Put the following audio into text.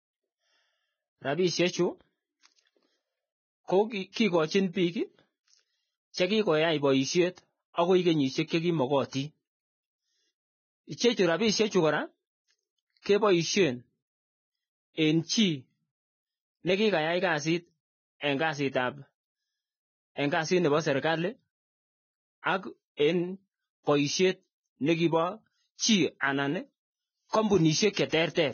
Rabisheju ko kigojin biik che kigoyai boishet agoi kenyishek che kiyomotin. Icheju rabishek chu kora keboishen en chi ne kigayai kasit en kasit nebo serkali ak en boisiiet nekibo chi anan kompunishek che terter.